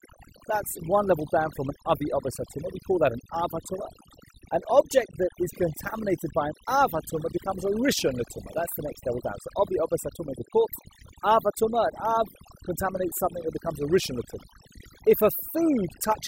That's one level down from an Avi Avos HaTumah. We call that an Avatumah. An object that is contaminated by an avatuma becomes a rishon latuma. That's the next level down. So avi avasatuma is a corpse. Avatuma, an av contaminates something, it becomes a rishon latuma. If a food touches